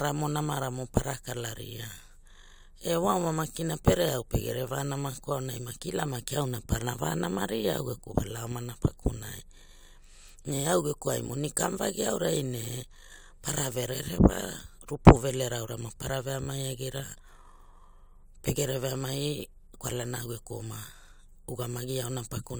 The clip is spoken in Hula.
e wa oma makina pere au pegere vanamaku aonai maki ila maki aona para vanamaria au geku wala omana pakunai ne au geku ai moni kau vagi aurai ne para verere wa rapuvelera aura ma para veamai agira pegere veamai kwalana au geku oma ugamagi aona pakunai